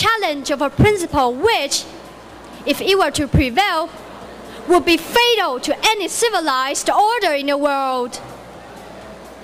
challenge of a principle which, if it were to prevail, would be fatal to any civilized order in the world.